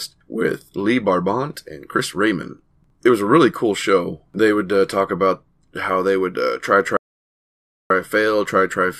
with Lee Barbant and Chris Raymond. It was a really cool show. They would uh, talk about how they would uh, try, try, fail, try, try,